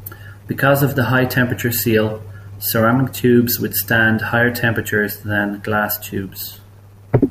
Because of the high-temperature seal, ceramic tubes withstand higher temperatures than glass tubes.